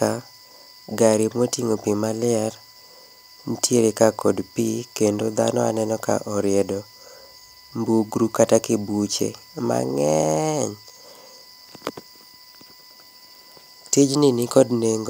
ka gari moting'o pi maler nitiere ka kod pi kendo dhano aneno ka oriedo mbugru kata kibuche mang'eny. Tijni ni kod nengo